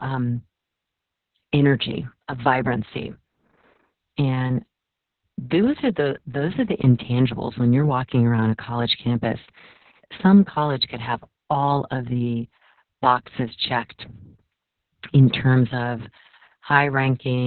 um, energy, a vibrancy? And those are the those are the intangibles when you're walking around a college campus. Some college could have all of the boxes checked in terms of high ranking